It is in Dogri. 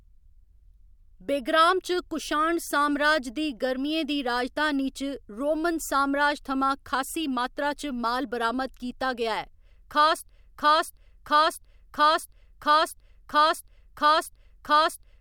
बेग्राम च कुशाण सामराज दी गर्मियें दी राजधानी च रोमन सामराज थमां खासी मात्रा च माल बरामद कीता गेआ ऐ, खास